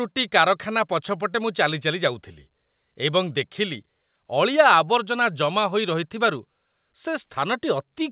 କାରଖାନା ପଛପଟେ ମୁଁ ଚାଲି ଚାଲି ଯାଉଥିଲି ଏବଂ ଦେଖିଲି ଅଳିଆ ଆବର୍ଜନା ଜମା ହୋଇ ରହିଥିବାରୁ ସେ ସ୍ଥାନଟି ଅତି